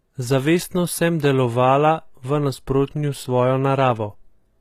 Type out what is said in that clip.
Zavestno sem delovala v nasprotju s svojo naravo.